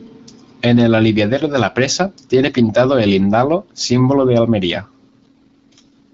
En el aliviadero de la presa tiene pintado el indalo, símbolo de Almería.